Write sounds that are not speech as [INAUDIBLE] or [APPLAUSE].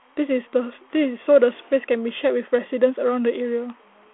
this is those this is so [NOISE] the space can be shared with residents around the area